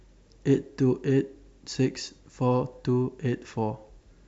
eight two eight six four two eight four